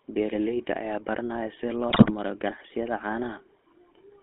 Beeralayda ayaa baranaya sida loo horumariyo ganacsiyada caanaha.